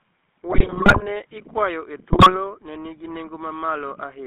Winy ma ne ikwayo e thuolo ne nigi nengo mamalo